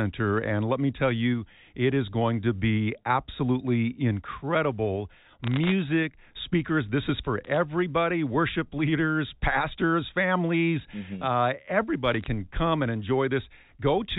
Center. And let me tell you, it is going to be absolutely incredible. Music, speakers, this is for everybody worship leaders, pastors, families. Mm-hmm. Uh, everybody can come and enjoy this. Go